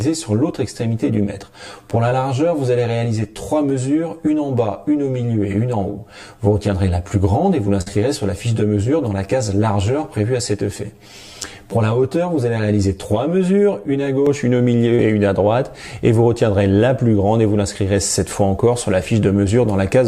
sur l'autre extrémité du mètre. Pour la largeur, vous allez réaliser trois mesures, une en bas, une au milieu et une en haut. Vous retiendrez la plus grande et vous l'inscrirez sur la fiche de mesure dans la case largeur prévue à cet effet. Pour la hauteur, vous allez réaliser trois mesures, une à gauche, une au milieu et une à droite, et vous retiendrez la plus grande et vous l'inscrirez cette fois encore sur la fiche de mesure dans la case